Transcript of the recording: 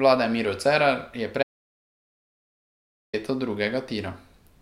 vlade Miro Cerar je maketo drugega tira.